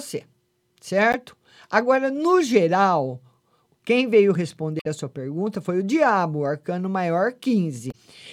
você, certo? Agora, no geral, quem veio responder a sua pergunta foi o diabo, o arcano maior 15.